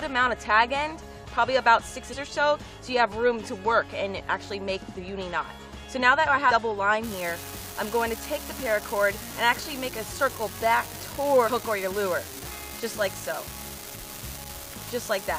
amount of tag end, probably about six or so, so you have room to work and actually make the uni knot. So now that I have double line here, I'm going to take the paracord and actually make a circle back towards hook or your lure, just like so, just like that.